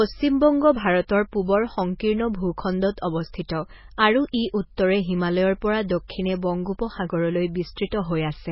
পশ্চিমবংগ ভাৰতৰ পূৱৰ সংকীৰ্ণ ভূখণ্ডত অৱস্থিত আৰু ই উত্তৰে হিমালয়ৰ পৰা দক্ষিণে বঙ্গোপসাগৰলৈ বিস্তৃত হৈ আছে।